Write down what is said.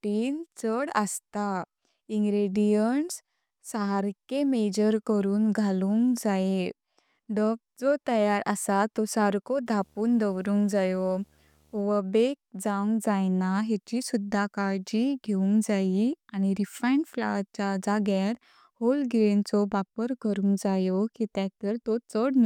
प्रोटीन चड आसता। इंग्रीडियेण्ट्स सर्के मेजर करून घालूनक जये। डो जो तयार आसा तो सर्को धपून दावरूनक जयो। ओवरबेक जाआवक जाईना हेची सुधा काळजी घेवक जयी आणि रिफाइंड फ्लोर चा जाग्यार होल ग्रेन चो वापार करूनक जयो कित्याक तर तो चड